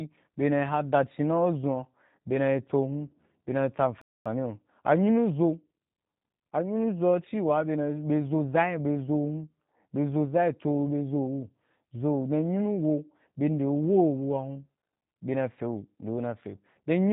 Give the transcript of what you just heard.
bin bye na hadda ci na yi dzun a, bye na yi tso hun bye nayi tsa anfani yi yo, anyunu zo a nyunu zo ‘a ci wa bye na’i abe zo za’i bye zo hun bye zo za tso gu bye zo gu then nyunu wo bye nde gu wo wo a hun uun, bye nafegu nde nafe, then